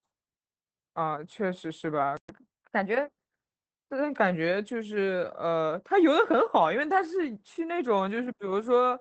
啊，确实是吧？感觉，但感觉就是呃，他游的很好，因为他是去那种就是比如说